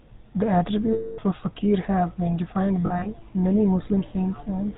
The attributes of a fakir have been defined by many Muslim saints and